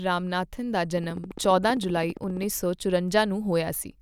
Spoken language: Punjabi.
ਰਾਮਨਾਥਨ ਦਾ ਜਨਮ ਚੌਂਦਾ ਜੁਲਾਈ ਉੱਨੀ ਸੌ ਚੁਰੰਜਾ ਨੂੰ ਹੋਇਆ ਸੀ।